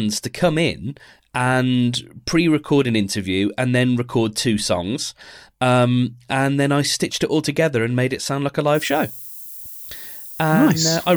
to come in and pre-record an interview and then record two songs um, and then i stitched it all together and made it sound like a live show and nice. uh, i